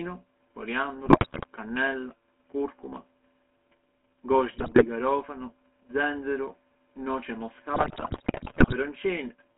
coriandolo, cannella, curcuma, gozhda dhi garofanu, zenzero, noce moscata, peperonçin,